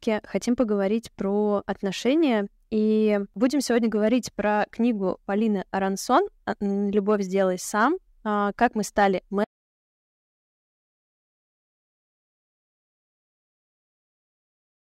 хотим поговорить про отношения и будем сегодня говорить про книгу Полины Арансон «А, «Любовь сделай сам. А, как мы стали